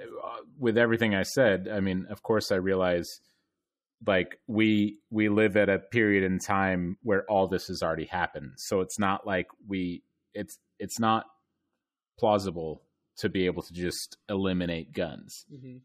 uh, with everything I said, I mean, of course, I realize like we we live at a period in time where all this has already happened so it's not like we it's it's not plausible to be able to just eliminate guns mm-hmm,